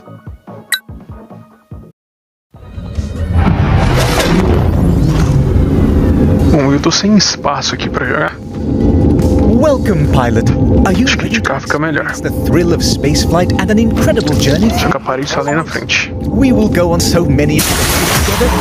Bom, eu tô sem espaço aqui para jogar. Acho que de cá fica melhor. Fica Paris só ali na frente. We will go on so many adventures together. It